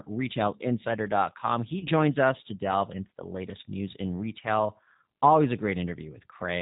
retailinsider.com, he joins us to delve into the latest news in retail. Always a great interview with Craig.